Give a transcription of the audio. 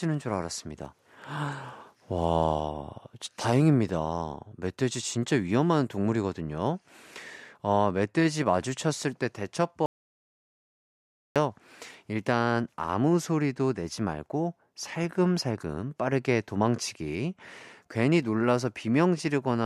줄 알았습니다. 와, 다행입니다. 멧돼지 진짜 위험한 동물이거든요. 어, 멧돼지 마주쳤을 때 대처법을 일단 아무 소리도 내지 말고 살금살금 빠르게 도망치기. 괜히 놀라서 비명 지르거나